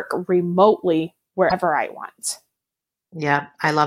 remotely wherever I want. Yeah, I love